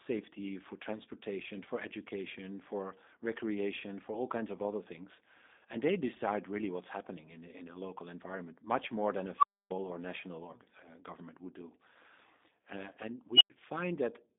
safety, for transportation, for education, for recreation, for all kinds of other things. And they decide really what's happening in, in a local environment, much more than a federal or national or, uh, government would do. Uh, and we find that